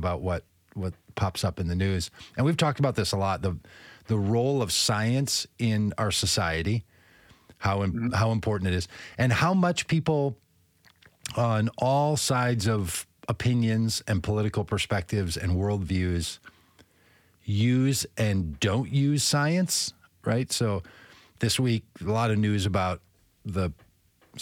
about what what pops up in the news. And we've talked about this a lot. the The role of science in our society how Im- mm-hmm. how important it is, and how much people on all sides of opinions and political perspectives and worldviews use and don't use science, right? So this week, a lot of news about the